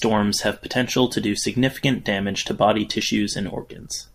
storms have potential to do significant damage to body tissues and organs.